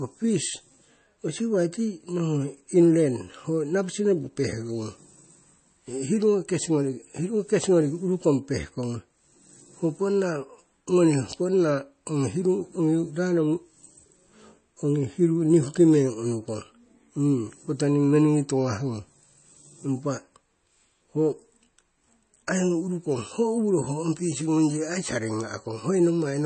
Owo siuwai ti nohu ngong inland ho nabisi nopo pehkongu, ho hirungo kes hirungo kesing ngoriki urukong pehkongu noni ponna ongi hiru nihuki meng unukong kotoning menuki tungah ngung. Impa ho ongi urukong ho ai ong pisi ngung yi saringa'kong, hoi nommai